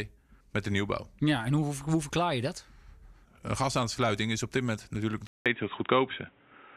met de nieuwbouw? Ja, en hoe, hoe verklaar je dat? een gasaansluiting is op dit moment natuurlijk nog steeds het goedkoopste.